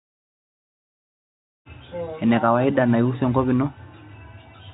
dolores idolita iyie entoki neme ene kawaida naihusu enkop ino